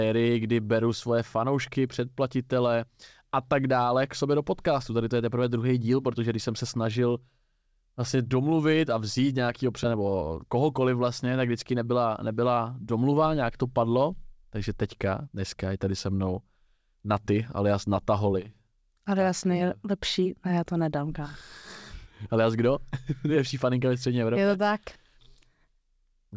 sérii, kdy beru svoje fanoušky, předplatitele a tak dále k sobě do podcastu. Tady to je teprve druhý díl, protože když jsem se snažil vlastně domluvit a vzít nějakého nebo kohokoliv vlastně, tak vždycky nebyla, nebyla domluva, nějak to padlo. Takže teďka, dneska je tady se mnou Naty, alias Nataholi. jsem nejlepší, a já to nedám, Ale já kdo? nejlepší faninka ve střední Evropě. Je to tak.